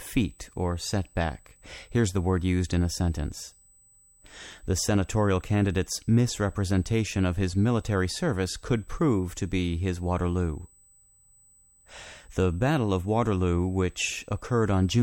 defeat or setback. Here's the word used in a sentence. The senatorial candidate's misrepresentation of his military service could prove to be his Waterloo. The Battle of Waterloo, which occurred on June